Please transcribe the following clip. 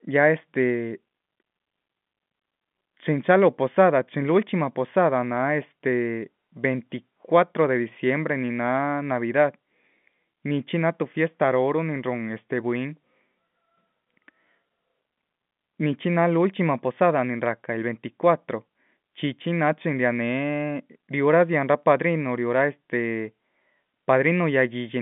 ya este chin chalóho posada, chin lúlchximah posada náh este veinticuatro de diciemnre nin náha navidad nichxí náha tuh fiesta róhoruh nin rúhun este bwín. nichxí náha lulchximah posada nin rahca el veinticuatro chxí chxí náha chin rianéhe riúhrah dziahanra padrinu riuh rah este, padrinu yáh guídxi